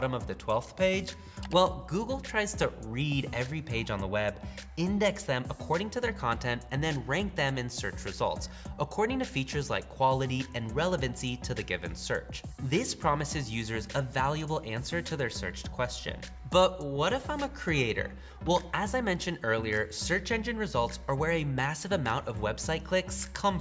of the 12th page? Well, Google tries to read every page on the web, index them according to their content, and then rank them in search results, according to features like quality and relevancy to the given search. This promises users a valuable answer to their searched question. But what if I'm a creator? Well, as I mentioned earlier, search engine results are where a massive amount of website clicks come